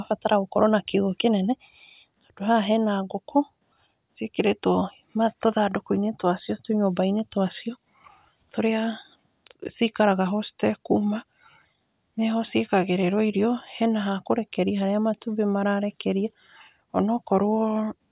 ũgabatara gũkorwo na kiugũ kĩnene , tondũ haha hena ngũkũ ciĩkĩrĩtwo tũthandũkũ-inĩ twa cio, tũnyumba-inĩ twa cio, turĩa cikaraga ho citekuuma, nĩho ciĩkagĩrĩrwo irio , hena ha kũrekeria harĩa matumbĩ mararekeria , ona akorwo